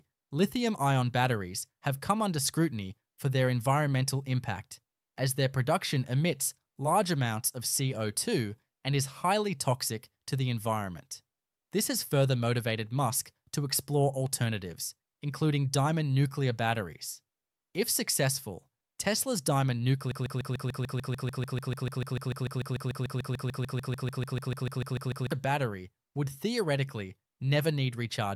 lithium ion batteries have come under scrutiny for their environmental impact, as their production emits large amounts of CO2 and is highly toxic to the environment. This has further motivated Musk to explore alternatives, including diamond nuclear batteries. If successful, Tesla's diamond nuclear a battery would theoretically never need recharging,